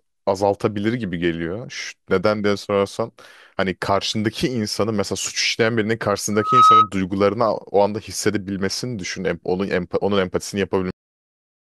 azaltabilir gibi geliyor. Şu- neden diye sorarsan hani karşındaki insanı mesela suç işleyen birinin karşısındaki insanın duygularını o anda hissedebilmesini düşün. Em- Onun, empa- onun empatisini yapabilmesi.